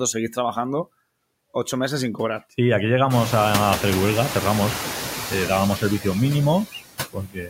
seguís trabajando ocho meses sin cobrar. Sí, aquí llegamos a hacer huelga, cerramos, eh, dábamos servicios mínimos, porque